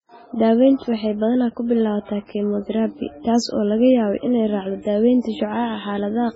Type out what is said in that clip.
Daaweyntu waxay badanaa ku bilaabataa kemotherabi, taas oo laga yaabo inay raacdo daaweynta shucaaca xaaladaha